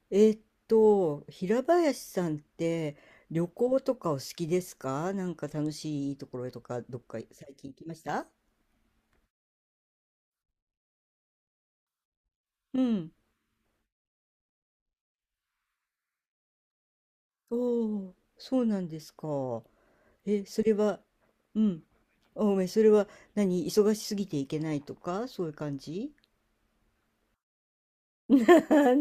えーっと、平林さんって旅行とかお好きですかなんか楽しいところとかどっか最近行きましたうん。おー、そうなんですか。え、それは、うん。あごめん、それは何忙しすぎていけないとかそういう感じ な